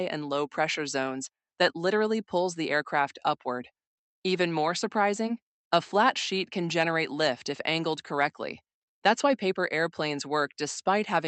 and low pressure zones that literally pulls the aircraft upward. Even more surprising, a flat sheet can generate lift if angled correctly. That's why paper airplanes work despite having